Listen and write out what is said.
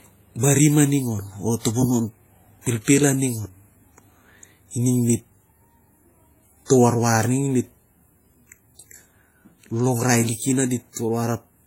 barim o phelphil ading on. Ining toh warwar ning ep tarai khol dit